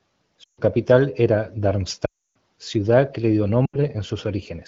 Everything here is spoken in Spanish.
Su capital era Darmstadt, ciudad que le dio nombre en sus orígenes.